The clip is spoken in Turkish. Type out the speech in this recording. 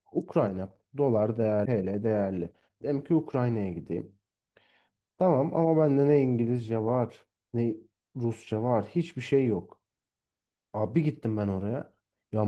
Ukrayna dolar değerli, TL değerli. Dedim ki Ukrayna'ya gideyim. Tamam ama bende ne İngilizce var, ne Rusça var, hiçbir şey yok. Abi gittim ben oraya. Ya